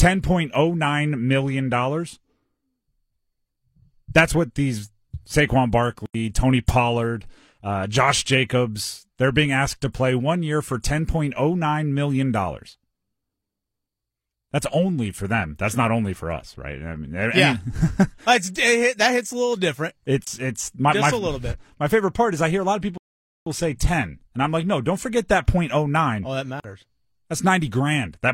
$10.09 million. That's what these Saquon Barkley, Tony Pollard, uh, Josh Jacobs, they're being asked to play one year for $10.09 million that's only for them. That's not only for us, right? I mean, I yeah, mean, uh, it's, it, that hits a little different. It's it's my, just my, a little bit. My favorite part is I hear a lot of people say ten, and I'm like, no, don't forget that point oh nine. Oh, that matters. That's ninety grand. That